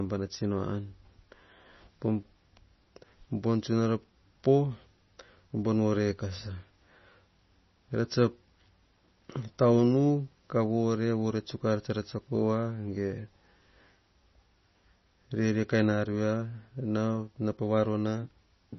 tsino an. Bon tsunara po o bon tsuna vorekasa. Keara tsa taunu kavore tsuk ar tsara tsiako voa. Rerei ka kain ar via nao. Nao pavarona